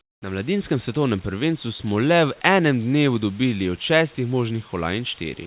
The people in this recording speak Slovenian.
Na mladinskem svetovnem prvenstvu smo le v enem dnevu dobili od šestih možnih kolajn štiri.